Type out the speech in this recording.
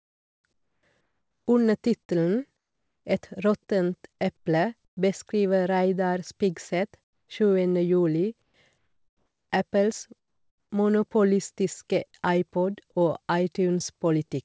Under tittelen «Et råttent eple» beskriver Reidar Spigseth 7. juli Apples monopolistiske iPod- og iTunes-politikk.